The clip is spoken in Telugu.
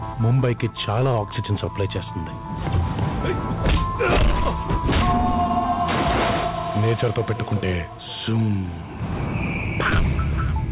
ముంబైకి చాలా ఆక్సిజన్ సప్లై చేస్తుంది నేచర్తో పెట్టుకుంటే సుమ్